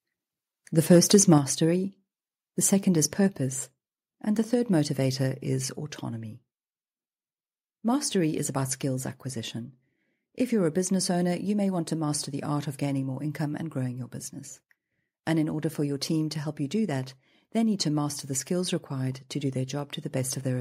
The first is mastery, the second is purpose, and the third motivator is autonomy. Mastery is about skills acquisition. If you're a business owner, you may want to master the art of gaining more income and growing your business. And in order for your team to help you do that, they need to master the skills required to do their job to the best of their